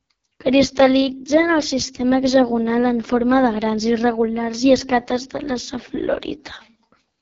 Cristal·litza en el sistema hexagonal en forma de grans irregulars i escates en safflorita.